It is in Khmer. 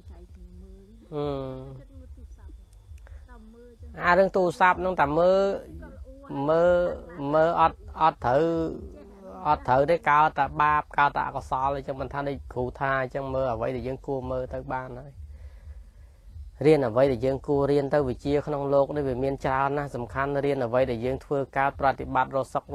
អឺអារឿងទូរស័ព្ទហ្នឹងតែមើលមើលមើលអត់អត់ត្រូវអត់ត្រូវទេកោតតែបាបកោតតែអកុសលអញ្ចឹងមិនថានេះគ្រូថាអញ្ចឹងមើលអ្វីដែលយើងគួរមើលទៅបានហើយរៀនអ្វីដែលយើងគួររៀនទៅវិជាក្នុងโลกនេះវាមានច្រើនណាស់សំខាន់រៀនអ្វីដែលយើងធ្វើការប្រតិបត្តិរសឹករ